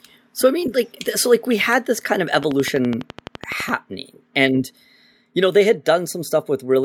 So I mean, like, so like we had this kind of evolution happening, and you know, they had done some stuff with really